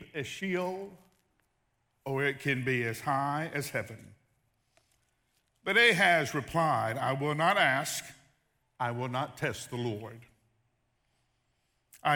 as Sheol, or it can be as high as heaven. But Ahaz replied, I will not ask, I will not test the Lord.